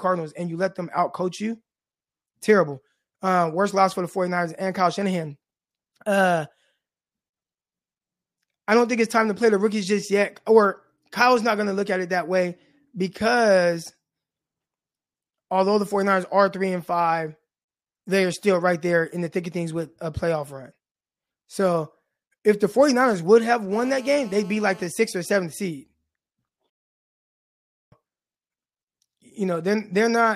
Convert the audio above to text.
Cardinals, and you let them outcoach you. Terrible. Uh, worst loss for the 49ers and Kyle Shanahan. Uh, I don't think it's time to play the rookies just yet, or Kyle's not going to look at it that way because although the 49ers are three and five, they are still right there in the thick of things with a playoff run. So if the 49ers would have won that game, they'd be like the sixth or seventh seed. you know, then they're not